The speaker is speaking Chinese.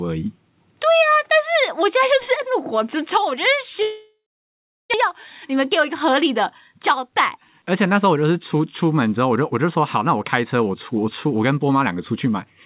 而已。对呀，但是我现在就是在怒火之中，我就是需要你们给我一个合理的交代。而且那时候我就是出出门之后，我就我就说好，那我开车，我出我出，我跟波妈两个出去买，